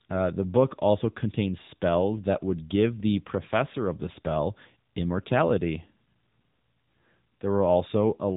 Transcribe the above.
uh, the book also contains spells that would give the professor of the spell immortality. There were also